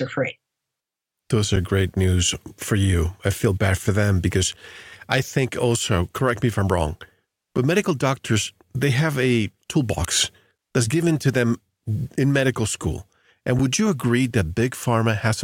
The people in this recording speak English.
free those are great news for you. I feel bad for them because I think also, correct me if I'm wrong, but medical doctors, they have a toolbox that's given to them in medical school. And would you agree that Big Pharma has